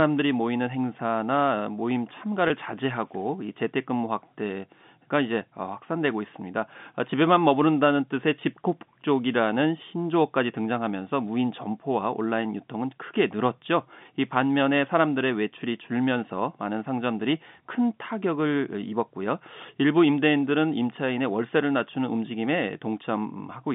사람들이 모이는 행사나 모임 참가를 자제하고 이 재택근무 확대 문화가 이제 어, 확산되고 있습니다. 아, 집에만 머무른다는 뜻의 집콕족이라는 신조어까지 등장하면서 무인 점포와 온라인 유통은 크게 늘었죠. 이 반면에 사람들의 외출이 줄면서 많은 상점들이 큰 타격을 입었고요. 일부 임대인들은 임차인의 월세를 낮추는 움직임에 동참하고